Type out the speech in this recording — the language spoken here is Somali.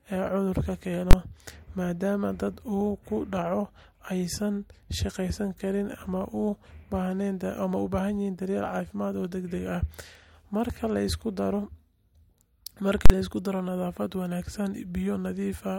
ee cudurka keeno, maadaama dadka uu ku dhaco aysan shaqeyn karin ama u baahdaan daryeel caafimaad oo degdeg ah. Marka la isku daro nadaafad wanaagsan, biyo nadiif ah